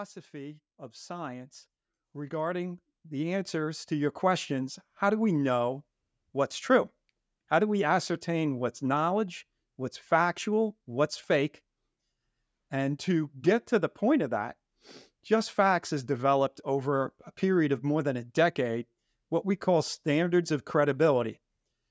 philosophy of science regarding the answers to your questions. How do we know what's true? How do we ascertain what's knowledge, what's factual, what's fake? And to get to the point of that, Just Facts has developed over a period of more than a decade what we call standards of credibility,